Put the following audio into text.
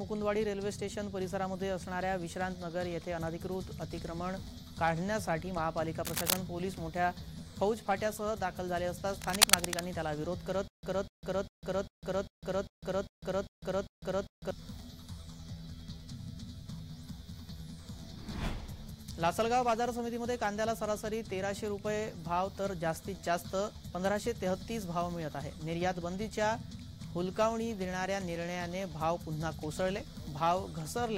Mukundwadi railway station परिसरामध्ये असणाऱ्या विश्रांत नगर येथे अनधिकृत अतिक्रमण काढण्यासाठी महापालिका प्रशासन पोलीस मोठ्या फौज फाट्यासह दाखल झाले असता स्थानिक नागरिकांनी त्याला विरोध करत लासलगाव बाजार समितीमध्ये कांद्याला सरासरी तेराशे रुपये भाव तर जास्तीत जास्त पंधराशे तेहत्तीस भाव मिळत आहे निर्यात बंदीच्या हुलकावणी देणाऱ्या निर्णयाने भाव पुन्हा कोसळले भाव घसरल्याने